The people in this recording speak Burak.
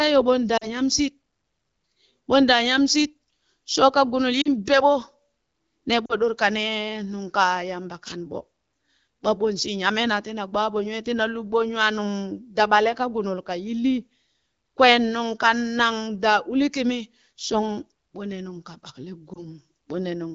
ɓon daa nyamshit, ɓon daa nyamshit, shooka gunul yin beɓo, nee ɗor ka nee nungka Yamba kan ɓo, ɓa ɓonshi nyame na tina gbaaɓo nywee tina luɓɓon nywaa nungdaɓale ka gunul ka yillii, kween nung kan nang daa uli kimi shong ɓo ne nungka ɓakale gon, bo ne